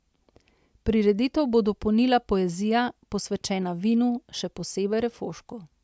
Prireditev bo dopolnila poezija, posvečena vinu, še posebej refošku.